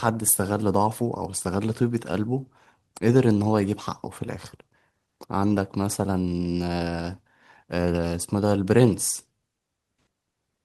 حد استغل ضعفه او استغل طيبة قلبه قدر ان هو يجيب حقه في الاخر عندك مثلا آه، آه، اسمه ده البرنس